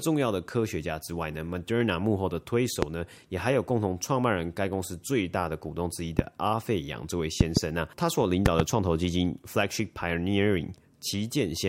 重要的科学家之外呢，Moderna 幕后的推手呢，也还有共同创办人、该公司最大的股东之一的阿费扬这位先生呢。他所领导的创投基金 Flagship Pioneering（ 旗舰先